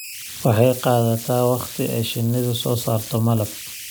Waxay qaadataa wakhti ay shinnidu soo saarto malab.